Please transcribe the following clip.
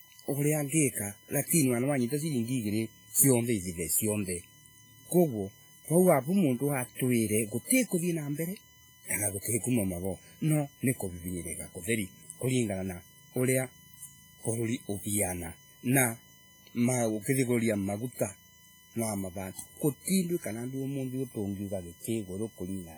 uria ngika lakini wana anyita siringi igiri siothe ithirire siothe. Kogoo vau wav au mundu atwire gutikuthii na mbere kana gutikuuma uuma vo. No, nikuririnyika kutheri kuringana na uria vururi uriana na maa ukithii kuroria magut ni marandu. Guti ndui tungiuga umuthi gitiiguru kuringana